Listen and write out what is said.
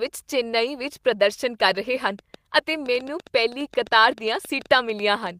ਵਿੱਚ ਚੇਨਈ ਵਿੱਚ ਪ੍ਰਦਰਸ਼ਨ ਕਰ ਰਹੇ ਹਨ ਅਤੇ ਮੈਨੂੰ ਪਹਿਲੀ ਕਤਾਰ ਦੀਆਂ ਸੀਟਾਂ ਮਿਲੀਆਂ ਹਨ!